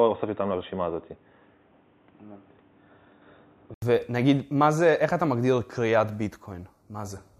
אוסף אותם לרשימה הזאת. ונגיד, מה זה, איך אתה מגדיר קריאת ביטקוין? מה זה?